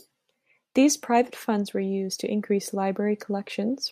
These private funds were used to increase Library collections,